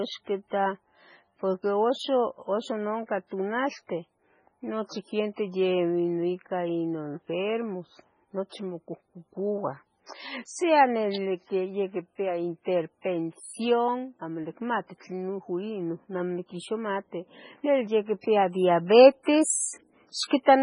ixquita porque uxan, uxan nuncan tonalten nochi giente yeh ica ino in enfermos, nochi mocohcocua sea nili que ya quipia interpensión amo nicmati tlenoh uinon, neh amo niquixmati, nili ya quipia diabetes, ixquita